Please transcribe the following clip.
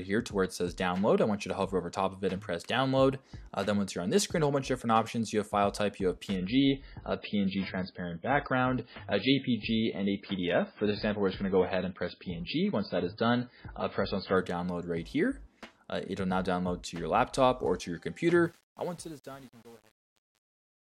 here to where it says download. I want you to hover over top of it and press download. Uh, then once you're on this screen, a whole bunch of different options. You have file type, you have PNG, a uh, PNG transparent background, a uh, JPG, and a PDF. For this example, we're just gonna go ahead and press PNG. Once that is done, uh, press on start download right here. Uh, it'll now download to your laptop or to your computer. Uh, once it is done, you can go ahead and save it